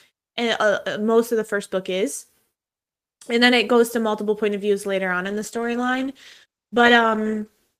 and uh, uh, most of the first book is, and then it goes to multiple point of views later on in the storyline. But um,